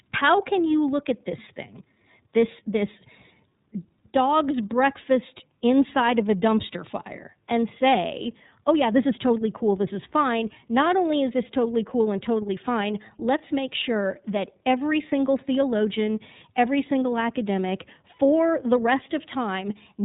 How can you look at this thing, this, this dog's breakfast inside of a dumpster fire, and say, oh yeah, this is totally cool, this is fine. Not only is this totally cool and totally fine, let's make sure that every single theologian, every single academic for the rest of time